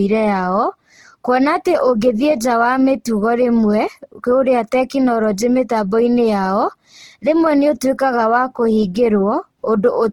yao kuona tĩ ũngĩthie nja ya mĩtugo rĩmwe kũrĩa tekinoronjĩ mĩtamboinĩ yao rĩmwe nĩũtuĩkaga wa kũhingĩrwo, ũndũ